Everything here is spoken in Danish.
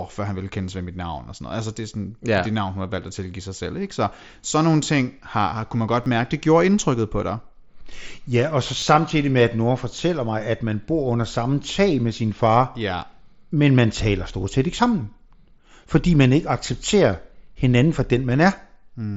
før han ville sig ved mit navn og sådan noget. Altså det er sådan, ja. det navn, hun har valgt at tilgive sig selv, ikke? Så sådan nogle ting har, har, kunne man godt mærke, det gjorde indtrykket på dig. Ja, og så samtidig med, at Nora fortæller mig, at man bor under samme tag med sin far, ja. men man taler stort set ikke sammen. Fordi man ikke accepterer hinanden for den, man er. Mm.